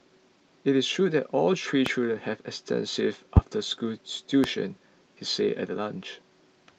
it is true that all three children have extensive after school tuition he said at the launch